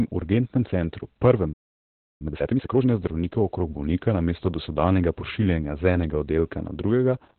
urgentnem centru, prvem med desetimi, se kroženje zdravnikov okrog bolnika namesto dosedanjega pošiljanja z enega oddelka na drugega